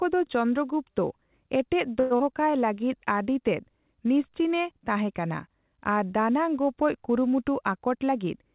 ᱫᱚ ᱪᱚᱱᱫᱨᱚᱜᱩᱯᱛᱚ ᱮᱴᱮᱫ ᱠᱟᱭ ᱞᱟᱹᱜᱤᱫ ᱟᱹᱰᱤ ᱛᱮᱫ ᱱᱤᱥᱪᱤᱱᱮ ᱛᱦᱮᱠᱟᱱᱟ ᱟᱨ ᱫᱟᱱᱟᱝ ᱜᱚᱯᱚᱡᱽ ᱠᱩᱨᱩᱢᱩᱴᱩ ᱟᱠᱚᱴ ᱞᱟᱹᱜᱤᱫ